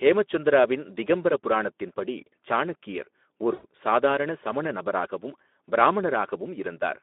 ஹேமசந்திராவின் திகம்பர புராணத்தின் படி, சாணக்கியர் ஒரு சாதாரண சமண நபராகவும், பிராமணராகவும் இருந்தார்.